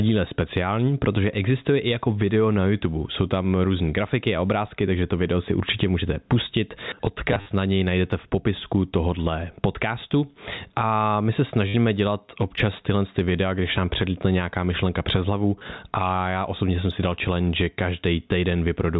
díl je speciální, protože existuje i jako video na YouTube. Jsou tam různé grafiky a obrázky, takže to video si určitě můžete pustit. Odkaz na něj najdete v popisku tohodle podcastu. A my se snažíme dělat občas tyhle ty videa, když nám předlítne nějaká myšlenka přes hlavu a já osobně jsem si dal challenge, že každý týden vyprodukuju